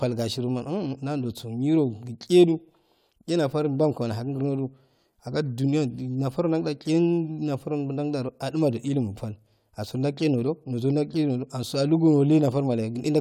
bal gasidu nanjotso yiro kicheju chenafaru bam kmani ahakan grnoju agai juniya a nafara akanda chem nafara damjum jajo adina jo ilama bal asuro jal chenodo nojo nalche nodo ansoalukowaleyaye natar malayaye knye